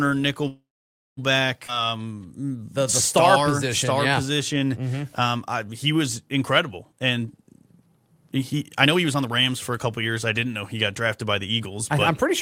nickelback, um, the, the star, star, position, star yeah. position. Mm-hmm. Um, I, he was incredible, and he I know he was on the Rams for a couple years. I didn't know he got drafted by the Eagles. But, I, am pretty sure